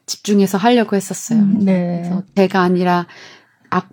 집중해서 하려고 했었어요. 음. 네. 그래서 제가 아니라 악보가